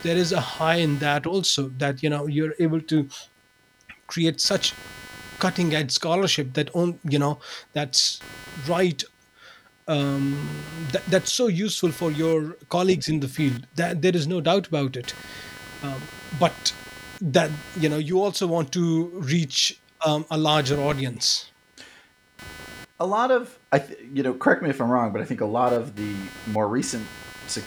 there is a high in that also that you know you're able to create such cutting edge scholarship that on you know that's right um that, that's so useful for your colleagues in the field that there is no doubt about it um, but that you know you also want to reach um, a larger audience a lot of i th- you know correct me if i'm wrong but i think a lot of the more recent